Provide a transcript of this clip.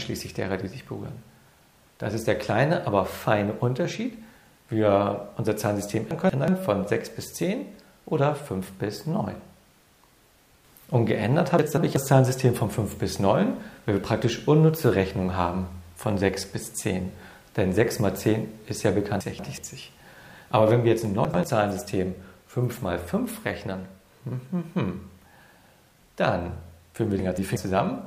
einschließlich derer, die sich berühren. Das ist der kleine, aber feine Unterschied, wie wir unser Zahnsystem ändern können von 6 bis 10 oder 5 bis 9. Und geändert habe ich jetzt das Zahlensystem von 5 bis 9, weil wir praktisch unnütze Rechnungen haben von 6 bis 10. Denn 6 mal 10 ist ja bekanntlich 60. Aber wenn wir jetzt im neuen Zahlensystem 5 mal 5 rechnen, hm, hm, hm, dann führen wir die Finger zusammen